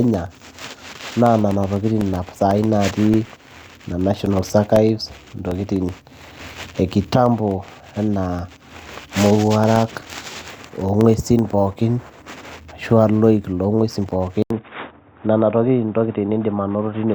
kenya naa nana tokitin sai natii ina national archives ntokitin e kitambo enaa mowuarak oong'uesin pookin ashua iloik loong'uesi pookin nena tokitin intokitin nindim anoto tine